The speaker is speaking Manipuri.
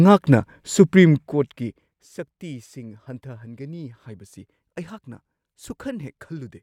ꯂꯩꯉꯥꯛꯅ ꯁꯨꯄ꯭ꯔꯤꯝ ꯀꯣꯔꯠꯀꯤ ꯁꯛꯇꯤꯁꯤꯡ ꯍꯟꯊꯍꯟꯒꯅꯤ ꯍꯥꯏꯕꯁꯤ ꯑꯩꯍꯥꯛꯅ ꯁꯨꯛꯈꯟꯍꯦꯛ-ꯈꯜꯂꯨꯗꯦ ꯫